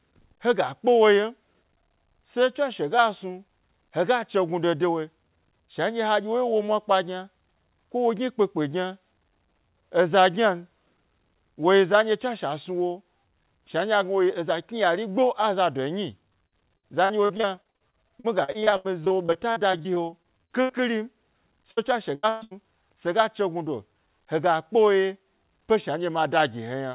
hega kpe wo yen se tswashe ga snu hega chegnudo de woe shnan ɗye ha ɗye wo ye wo mwa gyna ko wo gni kpi kpi gyna eza gynan, wo za nɗye tswashe a snu woshna nɗye wo yi eza kni yari gbo, e azado nyi zan ɗye wo gyna, miga iya mi zo wo ɓe ta da gi wo, khikhirin se tswashe ga snu sega chegnudo hega kpe wo ye, pe shna nɗye ma da gi he